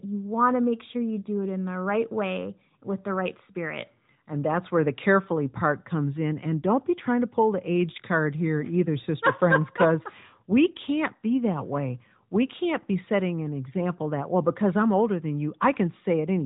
you want to make sure you do it in the right way with the right spirit. And that's where the carefully part comes in. And don't be trying to pull the age card here either, sister friends, because we can't be that way. We can't be setting an example that, well, because I'm older than you, I can say it any